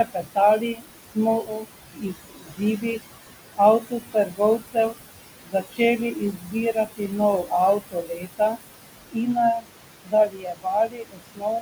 Poklepetali smo o izzivih avtotrgovcev, začeli izbirati nov avto leta in nadaljevali osnovno